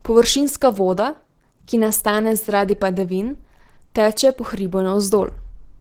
Površinska voda, ki nastane zaradi padavin, teče po hribu navzdol.